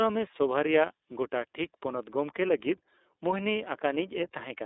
ᱯᱚᱨᱟᱢᱮᱥ ᱥᱚᱵᱷᱟ ᱨᱮᱭᱟᱜ ᱜᱚᱴᱟ ᱴᱷᱤᱠ ᱯᱚᱱᱚᱛ ᱜᱚᱢᱠᱮ ᱞᱟᱹᱜᱤᱫ ᱢᱩᱦᱱᱤ ᱟᱠᱟᱱᱤᱡ ᱮ ᱛᱟᱦᱮᱸ